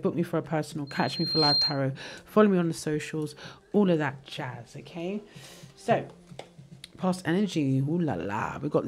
book me for a personal, catch me for live tarot, follow me on the socials, all of that jazz, okay? So, past energy, ooh la la. We got